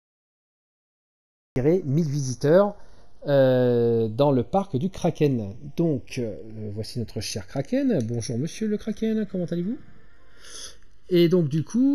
attirer 1000 visiteurs euh, dans le parc du Kraken. Donc euh, voici notre cher Kraken, bonjour monsieur le Kraken, comment allez-vous Et donc du coup,